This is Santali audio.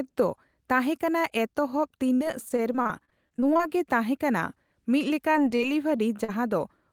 ᱫᱚ ᱛᱟᱦᱮᱸᱠᱟᱱᱟ ᱮᱛᱚᱦᱚᱵᱽ ᱛᱤᱱᱟᱹᱜ ᱥᱮᱨᱢᱟ ᱱᱚᱣᱟᱜᱤ ᱛᱟᱦᱮᱸ ᱠᱟᱱᱟ ᱢᱤᱛ ᱞᱮᱠᱟᱱ ᱰᱮᱞᱤᱵᱷᱟᱹᱨᱤ ᱡᱟᱦᱟ ᱫᱚ